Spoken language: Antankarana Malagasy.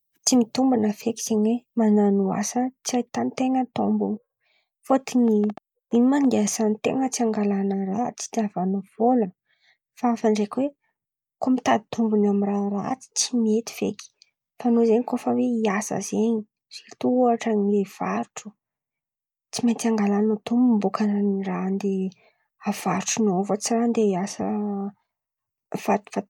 Tsy mitombina feky zen̈y hoe man̈ano asa tsy ahitan-ten̈a tômbony, fôtony ino ma andeha isanten̈a; tsy angalàn̈a raha tsy tiavan̈a vôla fa hafa ndraiky hoe: koa mitady tombony amin̈'ny raha ratsy tsy mety feky. Fa an̈ô zen̈y koa fa hiasa zen̈y sirto ôhatra mivarotro tsy maintsy angalan̈a tombiny bôka raha andeha avarotronô fa tsy raha andeha hiasa fatifatany